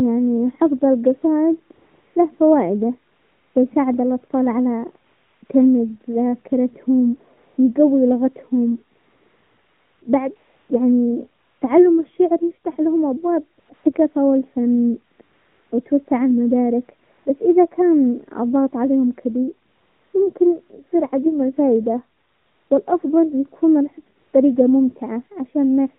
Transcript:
يعني حفظ القصائد له فوائده، ويساعد الاطفال على تنمبة ذاكرتهم يقوي لغتهم، بعد يعني تعلم الشعر يفتح لهم ابواب الثقافة والفن، وتوسع المدارك، بس اذا كان الضغط عليهم كبير ممكن يصير عديم الفايدة والافضل يكون بطريقة ممتعة عشان ما